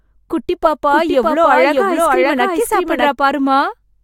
குட்டி பாப்பா எவ்ளோ அழகா ஐஸ்க்ரீமை நக்கி சாப்டறா பாரும்மா...